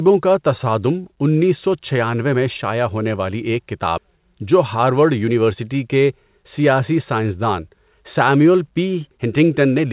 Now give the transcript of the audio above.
کا تصادم انیس سو چھیانوے میں شائع ہونے والی ایک کتاب جو ہارورڈ یونیورسٹی کے سیاسی سائنسدان سیموئیل پی ہنٹنگٹن نے